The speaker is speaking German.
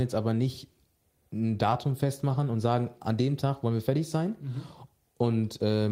jetzt aber nicht ein Datum festmachen und sagen, an dem Tag wollen wir fertig sein. Mhm. Und